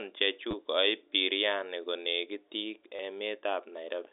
chechuk oib biriani konegitik emeet ab nairobi